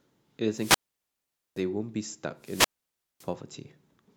is won't be stuck poverty